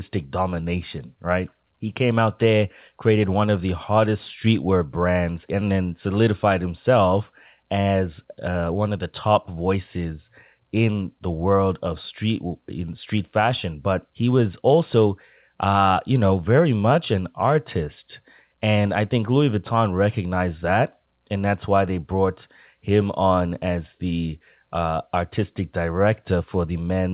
domination, right? He came out there, created one of the hottest streetwear brands, and then solidified himself as uh, one of the top voices in the world of street in street fashion. But he was also, uh, you know, very much an artist, and I think Louis Vuitton recognized that, and that's why they brought him on as the uh, artistic director for the men's